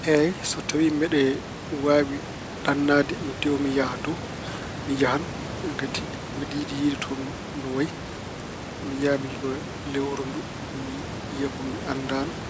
Eey, so tawi mbeɗe waawi ɗannaade mi diwa mi yaha dow, mi yahan ngati mbeɗe yiɗi yiyde toon no wayi. Mi yaha mi yiyoya lewru ndu. Mi yiya ko mi anndaano.